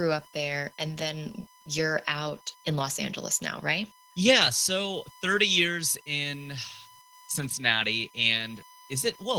up there and then you're out in Los Angeles now, right? Yeah. So 30 years in Cincinnati and is it well